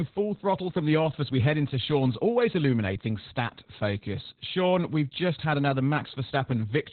full throttle from the off as we head into Sean's always illuminating stat focus. Sean, we've just had another Max Verstappen victory